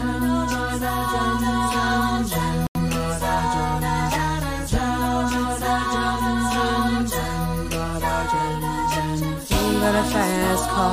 got a fast